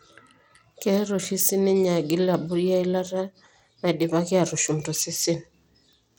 Keret oshi siininye agil abori eilata naidipaki aatushum tosesen.